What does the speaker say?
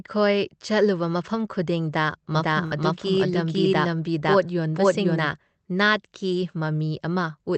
ꯑꯩꯈꯣꯏ ꯆꯠꯂꯨꯕ ꯃꯐꯝ ꯈꯨꯗꯤꯡꯗ ꯃꯐꯝ ꯑꯗꯨꯒꯤ ꯂꯝꯕꯤꯗ ꯄꯣꯠ ꯌꯣꯟꯕꯁꯤꯡꯅ ꯅꯥꯠꯀꯤ ꯃꯃꯤ ꯑꯃ